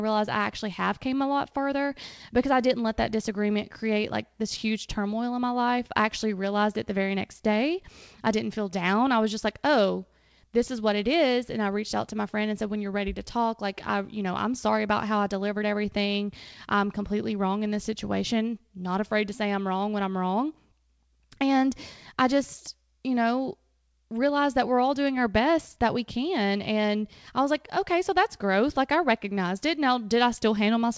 realized I actually have came a lot further because I didn't let that disagreement create like this huge turmoil in my life. I actually realized it the very next day. I didn't feel down. I was just like, "Oh, this is what it is and i reached out to my friend and said when you're ready to talk like i you know i'm sorry about how i delivered everything i'm completely wrong in this situation not afraid to say i'm wrong when i'm wrong and i just you know realize that we're all doing our best that we can. And I was like, okay, so that's growth. Like I recognized it. Now, did I still handle myself